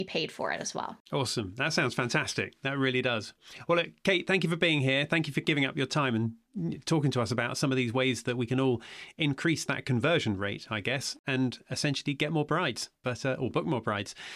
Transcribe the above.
paid for it as well. Awesome. That sounds fantastic. That really does. Well, look, Kate, thank you for being here. Thank you for giving up your time and talking to us about some of these ways that we can all increase that conversion rate, I guess, and essentially get more brides, but uh, or book more brides.